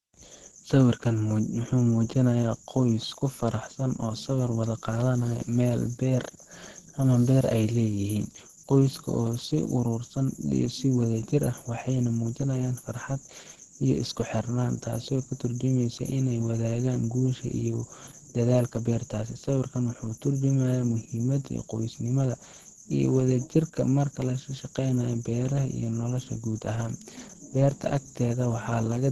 Sawirkan waxa uu muujinayaa qoys ku faraxsan oo sawir wada qaaday meel beerta ama beer ay leeyihiin. Qoyska ayaa isu soo ururay si wadajir ah, waxayna muujiyaan farxad iyo isku xirnaan, taasoo ka tarjumaysa in ay wadaagaan guusha iyo dadaalka beerta. Sawirkan wuxuu ka turjumayaa muhiimadda qoysnimada iyo wadajirka marka la shaqeynayo beeraha iyo nolosha guud ahaan. Beerta agteeda waxaa laga